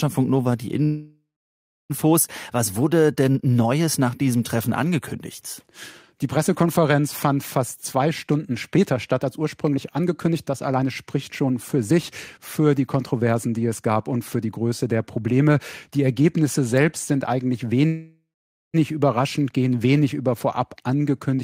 Deutschlandfunk Nova die Infos. Was wurde denn Neues nach diesem Treffen angekündigt? Die Pressekonferenz fand fast zwei Stunden später statt als ursprünglich angekündigt. Das alleine spricht schon für sich, für die Kontroversen, die es gab und für die Größe der Probleme. Die Ergebnisse selbst sind eigentlich wenig überraschend, gehen wenig über vorab angekündigtes